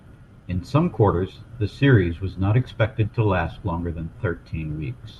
In some quarters, the series was not expected to last longer than thirteen weeks.